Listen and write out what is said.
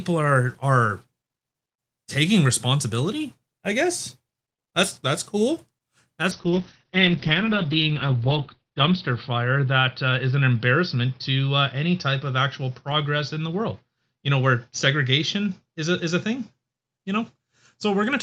people are are taking responsibility. I guess that's that's cool. That's cool. And Canada being a woke dumpster fire that uh, is an embarrassment to uh, any type of actual progress in the world. You know, where segregation is a is a thing. You know, so we're gonna